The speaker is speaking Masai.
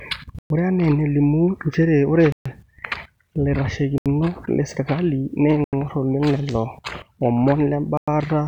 ore ena nelimu njere ore ilatasheikinok le sirkali neeingor oleng lelo omon lebaata